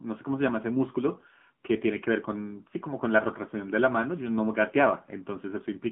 no sé cómo se llama ese músculo que tiene que ver con, sí, como con la rotación de la mano. Yo no gateaba. Entonces eso implicó